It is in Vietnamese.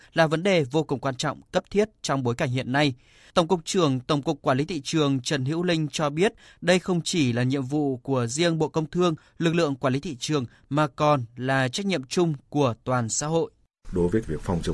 là vấn đề vô cùng quan trọng, cấp thiết trong bối cảnh hiện nay. Tổng cục trưởng Tổng cục Quản lý thị trường Trần Hữu Linh cho biết, đây không chỉ là nhiệm vụ của riêng Bộ Công Thương, lực lượng quản lý thị trường mà còn là trách nhiệm chung của toàn xã hội đối với việc phòng chống